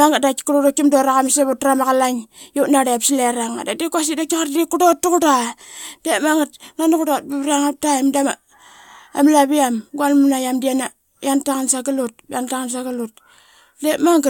rluirluit tam dura qama irutra ma qalain pat liranga da dip kuasik de diip kurlut taqurla. De magat da nani qurlut ba vrianag ama taim dama laviam guanman maniam i yang tagan sagat ut. Diip magat